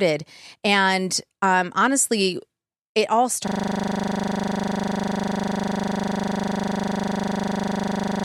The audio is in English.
And um, honestly, it all started